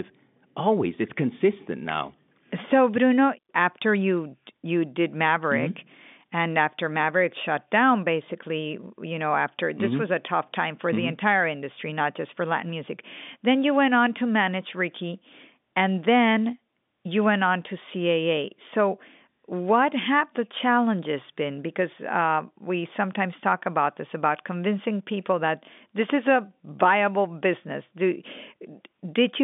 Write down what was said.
Always, it's consistent now. So Bruno, after you you did Maverick. Mm-hmm and after Maverick shut down, basically, you know, after this mm-hmm. was a tough time for mm-hmm. the entire industry, not just for Latin music. Then you went on to manage Ricky, and then you went on to CAA. So, what have the challenges been? Because uh, we sometimes talk about this about convincing people that this is a viable business. Do, did you